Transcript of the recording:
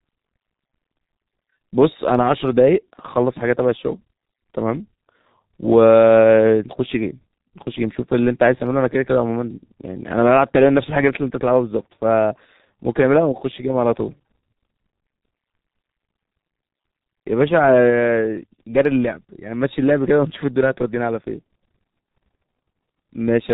بص انا عشر دقايق هخلص حاجه تبع الشغل تمام ونخش جيم نخش جيم شوف اللي انت عايز تعمله انا كده كده عموما يعني انا بلعب تقريبا نفس الحاجات اللي انت بتلعبها بالظبط فممكن اعملها ونخش جيم على طول يا باشا آه، جري اللعب يعني مشي اللعب كده ونشوف الدنيا هتودينا على فين ماشي